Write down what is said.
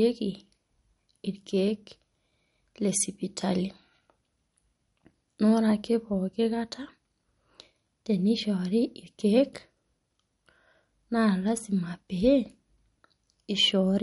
irkeek le sipitali. naa ore ake pooki kata teneishor irkkek naa lasima pee ishori